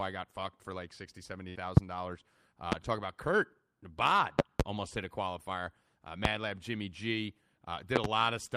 I got fucked for like sixty, seventy thousand dollars. Uh, talk about Kurt Bod almost hit a qualifier. Uh, Mad Lab Jimmy G uh, did a lot of